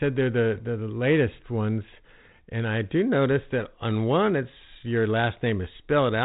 said they're the, they're the latest ones. And I do notice that on one, it's your last name is spelled